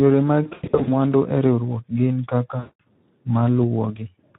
yore mag keto mwandu e riwruok gin kaka maluwogi